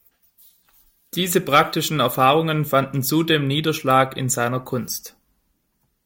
Diese praktischen Erfahrungen fanden zudem Niederschlag in seiner Kunst.